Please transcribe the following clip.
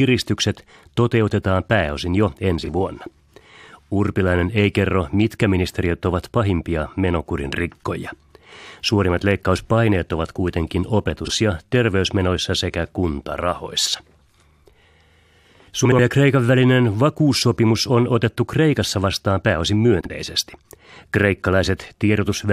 kiristykset toteutetaan pääosin jo ensi vuonna. Urpilainen ei kerro, mitkä ministeriöt ovat pahimpia menokurin rikkoja. Suurimmat leikkauspaineet ovat kuitenkin opetus- ja terveysmenoissa sekä kuntarahoissa. Suomen ja Kreikan välinen vakuussopimus on otettu Kreikassa vastaan pääosin myönteisesti. Kreikkalaiset tiedotusvälineet